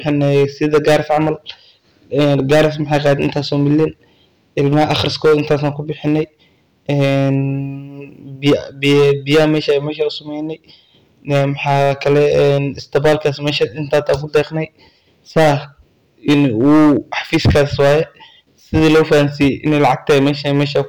kubiixinay sidha garissa camal, garissa waxey qaday intas oo million ilmaha aqriskodha intas aa kubixinay, biyaha meshasa usameynay mxa kale en isbitalkas intas aa kudeqnay, sa u xafiskas waye sidha lofahansiyo lacagta mesha eyy